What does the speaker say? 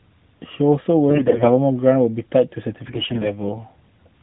he also worried that government grants will be tied to certification levels